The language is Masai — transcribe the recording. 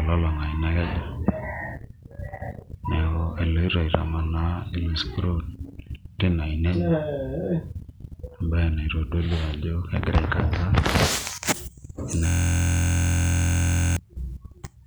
etololong'a ina keju neeku eloito aitamaana oo screw teina ina enye . Ebae naitodolu ajo egira aai kaza ina